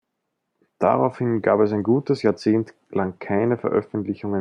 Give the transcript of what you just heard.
Daraufhin gab es ein gutes Jahrzehnt lang keine Veröffentlichungen